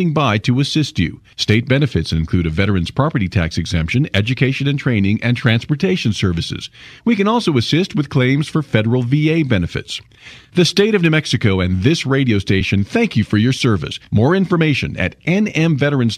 by to assist you. State benefits include a veteran's property tax exemption, education and training, and transportation services. We can also assist with claims for federal VA benefits. The state of New Mexico and this radio station thank you for your service. More information at nmveterans.org